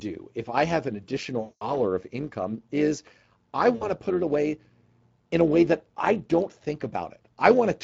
do if I have an additional dollar of income is I want to put it away in a way that I don't think about it. I want to